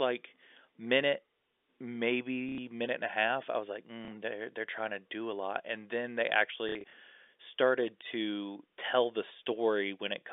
like minute maybe minute and a half, I was like, mm, they're they're trying to do a lot, and then they actually started to tell the story when it